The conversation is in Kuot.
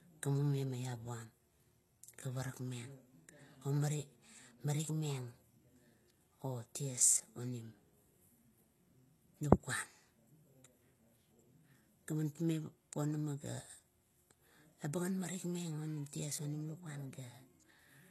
gamumaio maiabuam ga parak meng, omarit meng oties onim lukuan. Ga pame ponama ga, ebagan marikmeng oties onim lukuan gat.